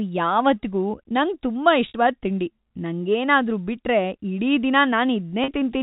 ಯಾವತ್ತಿಗೂ ನಂಗ್‌ ತುಂಬಾ ಇಷ್ಟವಾದ್‌ ತಿಂಡಿ, ನಂಗೇನಾದ್ರೂ ಬಿಟ್ರೆ ಇಡೀ ದಿನ ನಾನ್ ಇದ್ನೇ ತಿಂತೀನಿ.